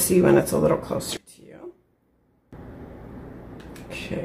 see when it's a little closer to you.